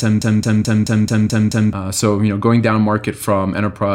SMB Uh, so you know, going down market from enterprise